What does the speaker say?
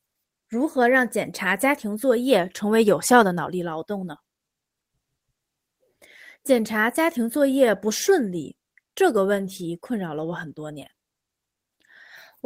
如何让检查家庭作业成为有效的脑力劳动呢？检查家庭作业不顺利这个问题困扰了我很多年，我